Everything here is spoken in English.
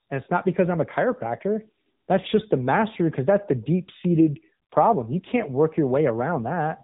And it's not because I'm a chiropractor. That's just the master because that's the deep seated problem. You can't work your way around that,